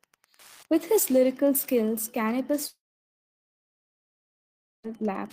With his lyrical skills, Canibus build rap